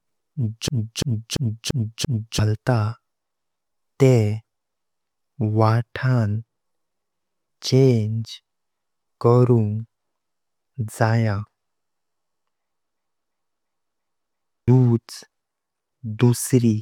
घालत तेव वथान चेंजे करुंग जया रुच दुसरी